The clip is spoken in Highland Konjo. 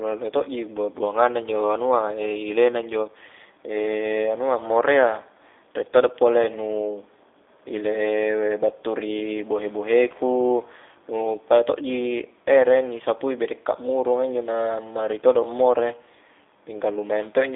lohe-lohe tojji bua-buangang na injo anua ile na injo anua morea riek todo pole nu ile battu ri bohe-bohe ku nu pada tokji ere ni sapui bede kakmurung a injo na mari todo' mmore mingka lumayang todo'